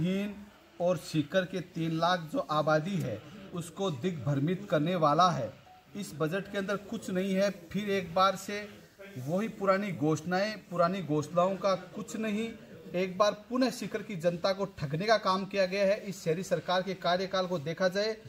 और सीकर के तीन लाख जो आबादी है उसको दिग्भ्रमित करने वाला है इस बजट के अंदर कुछ नहीं है फिर एक बार से वही पुरानी घोषणाएं पुरानी घोषणाओं का कुछ नहीं एक बार पुनः सीकर की जनता को ठगने का काम किया गया है इस शहरी सरकार के कार्यकाल को देखा जाए